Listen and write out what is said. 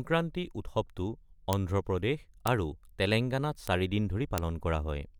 সংক্ৰান্তি উৎসৱটো অন্ধ্ৰপ্ৰদেশ আৰু তেলেংগানাত চাৰিদিন ধৰি পালন কৰা হয়।